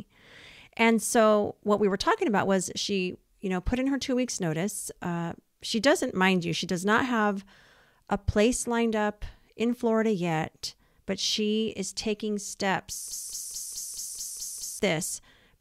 And so what we were talking about was she, you know, put in her 2 weeks notice. Uh, she doesn't mind you, she does not have a place lined up in Florida yet but she is taking steps, this,